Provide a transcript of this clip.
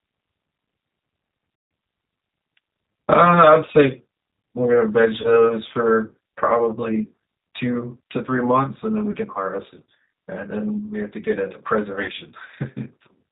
Uh, I'd say we're gonna veg those for probably two to three months, and then we can harvest it. And then we have to get into preservation.